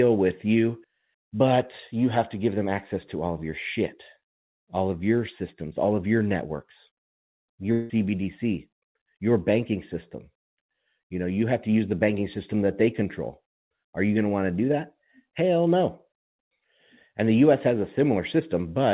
deal with you, but you have to give them access to all of your shit, all of your systems, all of your networks, your CBDC, your banking system. You know, you have to use the banking system that they control. Are you going to want to do that? Hell no. And the US has a similar system, but